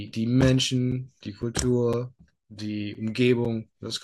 die Menschen, die Kultur, die Umgebung, das